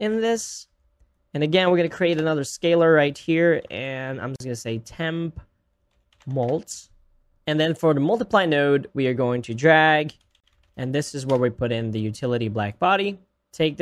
in this. And again, we're going to create another scalar right here. And I'm just going to say temp mult. And then for the multiply node, we are going to drag. And this is where we put in the utility black body. Take